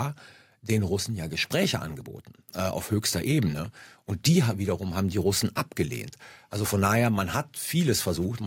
den Russen ja Gespräche angeboten äh, auf höchster Ebene und die wiederum haben die Russen abgelehnt. Also von daher, man hat vieles versucht,